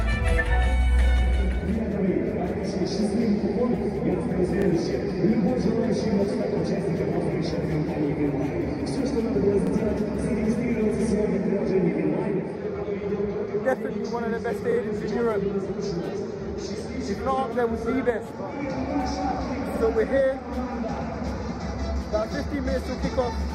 and we see So we're here, about 15 minutes to kick